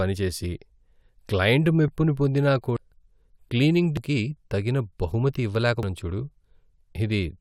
పని చేసి, క్లయింట్ మెప్పుని పొందినా కూడా, క్లీనింగ్ టీముకి తగిన బహుమతి ఇవ్వలేక పోతున్నాం చూడు. ఇది